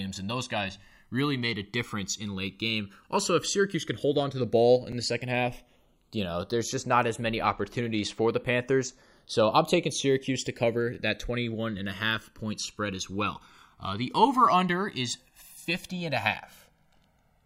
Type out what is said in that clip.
and those guys really made a difference in late game. Also, if Syracuse can hold on to the ball in the second half, you know, there's just not as many opportunities for the Panthers. So I'm taking Syracuse to cover that 21 and a half point spread as well. Uh, the over under is 50 and a half.